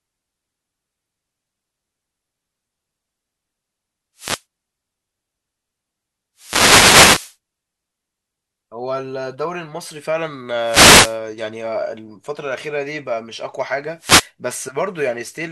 هو الدوري المصري فعلا آه، يعني آه، الفترة الأخيرة دي بقى مش أقوى حاجة بس برضو يعني ستيل